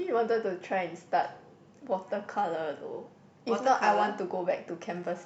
wanted to try and start water colour though if not I want to go back to canvas